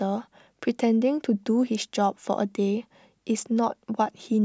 pretending to do his job for A day is not what he